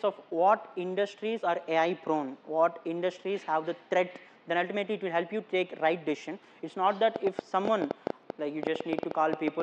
of what industries are AI prone, what industries have the threat, then ultimately it will help you take right decision. It's not that if someone like you just need to call people,